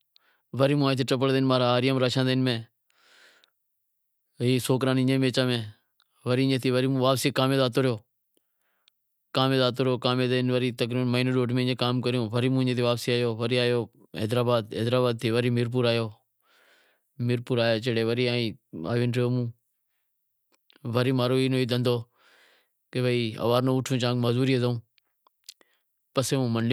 ٹپڑ اپاڑیا وری ہوں واپسی کام میں زاتو رہیو، مہینو ڈیڈہ موں کام کریو، وری موں واپسی آیو، وری آیو حیدرآباد، حیدرآباد تھی وری میرپور آیو، میرپور آئے چھیڑے گھرے آیو، وری ماں رو ای دہندہو کہ ہوارے اوٹھے کام تے زائوں، پسے ہوں منڈیے